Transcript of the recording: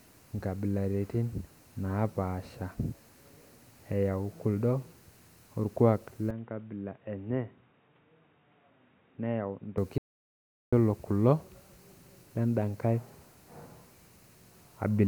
nkabilaitin napaasha eyau kulo orkuak lenkabila enye neyau ntokitin nemeyiolo kulo wendankae abila